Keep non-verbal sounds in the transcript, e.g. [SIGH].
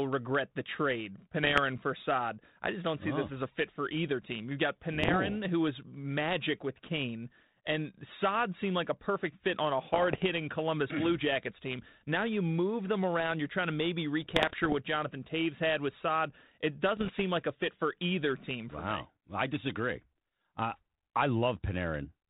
regret the trade, Panarin for Saad. I just don't see oh. this as a fit for either team. You've got Panarin, Ooh. who was magic with Kane. And Saad seemed like a perfect fit on a hard hitting Columbus Blue [CLEARS THROAT] Jackets team. Now you move them around. You're trying to maybe recapture what Jonathan Taves had with Saad. It doesn't seem like a fit for either team for wow. me. I disagree. Uh, I love Panarin